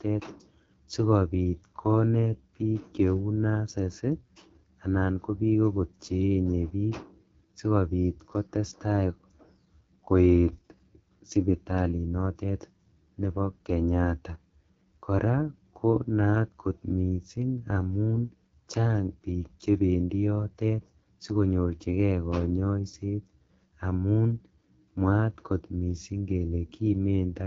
sikobit konet bik cheu nurses anan kobik okot cheenye bik sikobit kotestaa koet sipitalinotet nebo Kenyatta, koraa konaat kot missing' amun chang bik chebendi yotet sikonyorjigee konyoiset amun mwaat kot missing' kele kimen